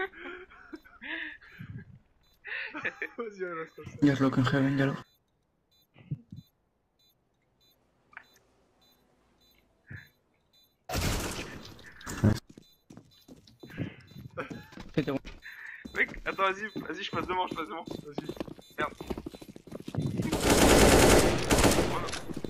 Vas-y, vas reste vas-y. Ya lo congelé en alors. Mec, attends, vas-y, vas-y, je passe devant, je passe devant. Vas-y. Merde. Oh non.